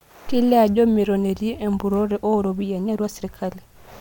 Kelio ajo meton etii empurrore oo ropiyiani atua sirkali